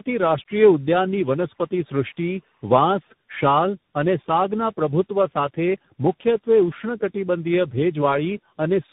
રાષ્ટ્રીય ઉદ્યાનની વનસ્પતિ સૃષ્ટિ વાંસ, શાલ અને સાગના પ્રભુત્વ સાથે મુખ્યત્વે ઉષ્ણકટિબંધીય ભેજવાળી અને